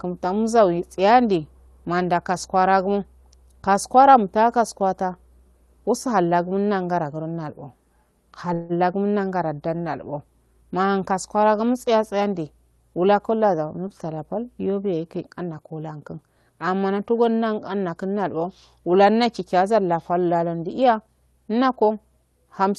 guno kwasram ta kaskwata usu halla gumo naugara gro nalbo hallaguma nangara dan nalbo mahan kaskaragi gum tsay-tsiyandi ula kwallade mustala pal, yobe yeke gauna ko laukun amma natogo nakana kun nalbo ulaunki ki kiyazal lafal landi iya aunak hamsin